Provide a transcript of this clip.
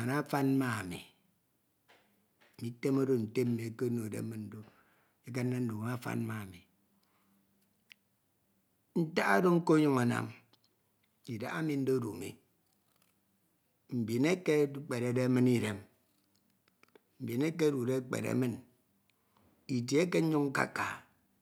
atem ma ami mme etem oro nte mmi okonode min enye ke nda ndu uwem and atan ma ami. ntak oro nko onyun anam idahami ndodu mi. mbin eke ekpere min idem. mbin eke odude okpere min. itie eke nyun nkaka